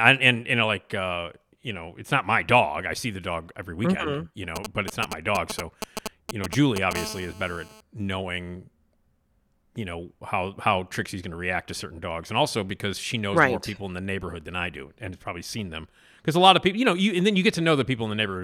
I and you know like uh, you know it's not my dog. I see the dog every weekend. Mm-hmm. You know, but it's not my dog. So you know, Julie obviously is better at knowing you know how how Trixie's going to react to certain dogs, and also because she knows right. more people in the neighborhood than I do, and has probably seen them. Because a lot of people, you know, you and then you get to know the people in the neighborhood